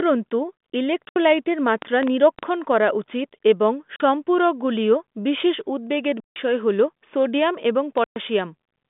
উপরন্তু, ইলেক্ট্রোলাইটের মাত্রা নিরীক্ষণ করা উচিত এবং সম্পূরকগুলিও; বিশেষ উদ্বেগের বিষয় হল সোডিয়াম এবং পটাসিয়াম।